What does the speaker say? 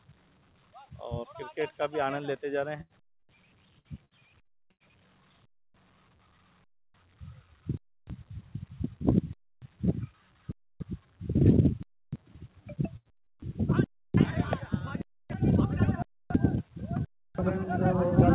और क्रिकेट का भी आनंद लेते जा रहे हैं Amém.